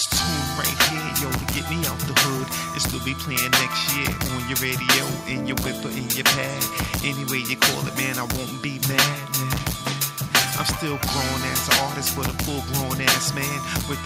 tune right here, yo, to get me out the hood. It still be playing next year on your radio, in your whipper, in your pad. Anyway you call it, man, I won't be mad, man. Still grown as an artist, but a full grown ass man with